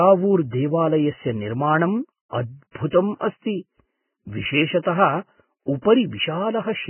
तञ्जावूर्देवालयस्य निर्माणम् अद्भुतम् अस्ति, विशेषतः उपरि विशालः